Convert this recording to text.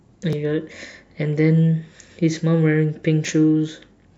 my god and then his mum wearing pink shoes